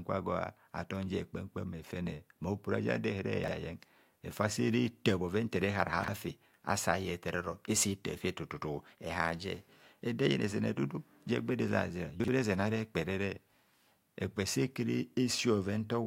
kwa gwo atom je kpam kpam efene ma opora jado ere yayen efa sere tar bhoven intereharahar fe asa ye atararo ese tar fe tu- tu- tu ehar je ede yina ezen edudu je gbe de zazizira gwora ezen ara ekpere ekpe sekere si bhoven nta